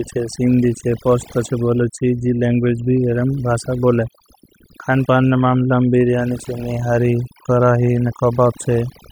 चे, सिंधी चे, पौस्त चे बोले, चीजी लेंग्बेज। भी एराला भासा बोले पान नमां लंबीरियानी चे निहारी कराही। चे कबाप चे